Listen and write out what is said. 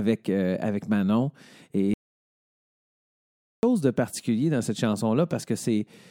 avec, euh, avec Manon. Et chose de particulier dans cette chanson-là parce que c'est.